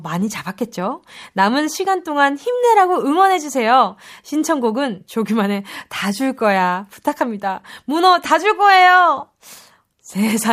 많이 잡았겠죠? 남은 시간 동안 힘내라고 응원해주세요. 신청곡은 조규만의 다 줄 거야. 부탁합니다. 문어 다 줄 거예요! 세상에